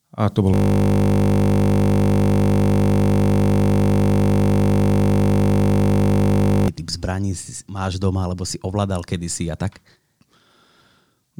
A to bolo typ zbraní máš doma, alebo si ovládal kedysi a tak?